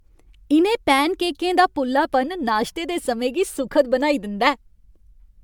इ'नें पैनकेकें दा पुल्लापन नाश्ते दे समें गी सुखद बनाई दिंदा ऐ।